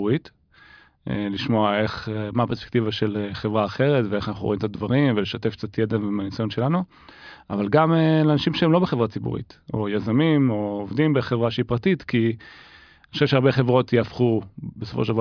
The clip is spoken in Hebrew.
ציבורית. אה, לשמוע איך מה הפרספקטיבה של חברה אחרת ואיך אנחנו רואים את הדברים ולשתף קצת ידע מהניסיון שלנו. אבל גם לאנשים שהם לא בחברה ציבורית או יזמים או עובדים בחברה שהיא פרטית כי חושב שהרבה חברות יהפכו בסופו של דבר